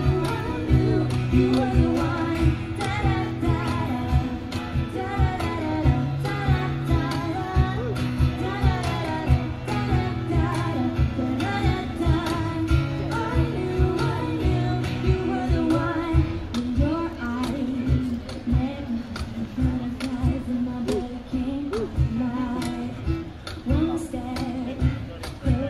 you.